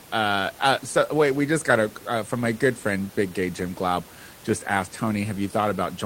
uh, uh so wait we just got a uh, from my good friend big gay jim glaub just asked Tony, "Have you thought about